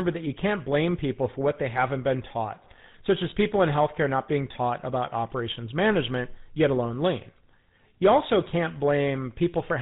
that you can't blame people for what they haven't been taught, such as people in healthcare not being taught about operations management, yet alone lean. You also can't blame people for